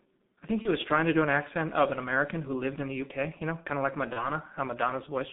I think was trying to do an accent of an American who lived in the UK, you know, kind of like Madonna, how Madonna's voice